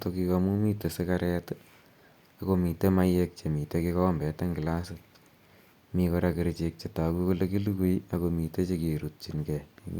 yutokyu amu mitei sigaret i, ako mitei mayek che mitei kikombet eng' glasit. Mi kora kerichek che tagu kole kilugui ako mitei che kerutchin gei eng'